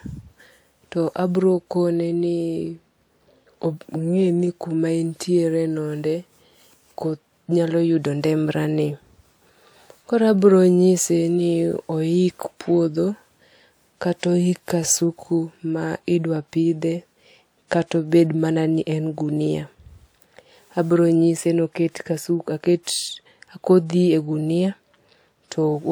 to abrokoneni onge'ni kuma en tiere gode koth nyalo yudo ndemra ni, koro abrinyise ni ohik puotho kata ohik kasuku ma idwa pithe kata obed mana ni en gunia, abronyise ni oket kothi e gunia to